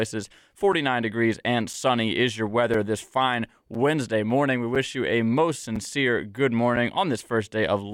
places. 49 degrees and sunny is your weather this fine Wednesday morning. We wish you a most sincere good morning on this first day of